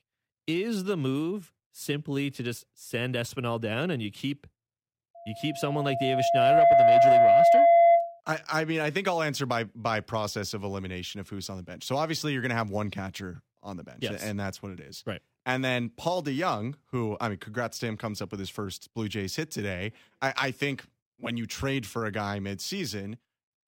is the move simply to just send Espinal down and you keep you keep someone like Davis Schneider up with the major league roster? I, I mean, I think I'll answer by by process of elimination of who's on the bench. So obviously you're gonna have one catcher on the bench. Yes. And that's what it is. Right. And then Paul DeJong, who I mean, congrats to him, comes up with his first Blue Jays hit today. I, I think when you trade for a guy midseason,